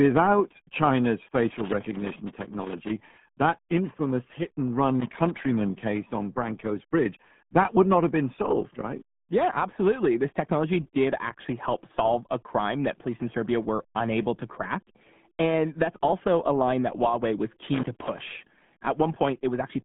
without China's facial recognition technology, that infamous hit and run countryman case on Branko's Bridge, that would not have been solved, right? Yeah, absolutely. This technology did actually help solve a crime that police in Serbia were unable to crack. And that's also a line that Huawei was keen to push. At one point, it was actually